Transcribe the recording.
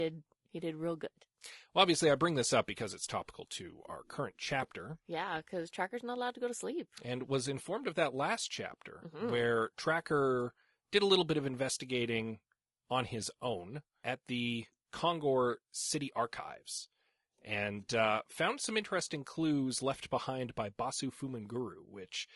did he did real good. Well, obviously I bring this up because it's topical to our current chapter. Yeah, cuz Tracker's not allowed to go to sleep. And was informed of that last chapter mm-hmm. where Tracker did a little bit of investigating on his own at the Kongor City Archives and uh, found some interesting clues left behind by Basu Fumanguru, which